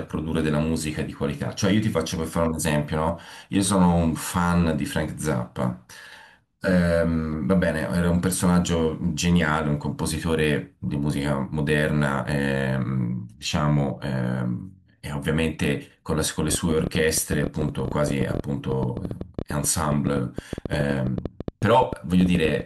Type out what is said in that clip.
a produrre della musica di qualità. Cioè, io ti faccio per fare un esempio, no? Io sono un fan di Frank Zappa. Ehm, va bene, era un personaggio geniale, un compositore di musica moderna, ehm, diciamo, ehm, e ovviamente con, la- con le sue orchestre, appunto, quasi appunto ensemble. ehm, però voglio dire,